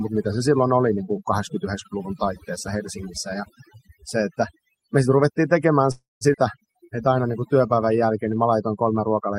mutta mitä se silloin oli niin kuin 80-90-luvun taitteessa Helsingissä. Ja se, että me sitten ruvettiin tekemään sitä, että, että aina niin kuin työpäivän jälkeen niin mä laitoin kolme ruokalle